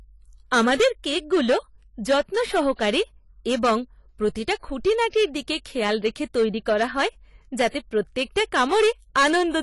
আমাদের কেকগুলো যত্ন সহকারে এবং প্রতিটা খুঁটিনাটির দিকে খেয়াল রেখে তৈরি করা হয় যাতে প্রত্যেকটা কামড়ে আনন্দ